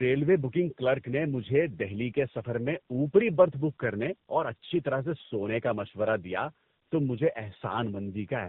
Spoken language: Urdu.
ریلوے بکنگ کلرک نے مجھے دہلی کے سفر میں اوپری برتھ بک کرنے اور اچھی طرح سے سونے کا مشورہ دیا تو مجھے احسان مندی کا